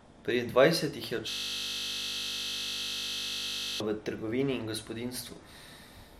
Pri dvajsetih je odšla v trgovini in gospodinjstvu.